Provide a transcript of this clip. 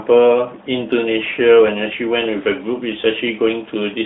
example Indonesia when we actually went with a group who is actually going to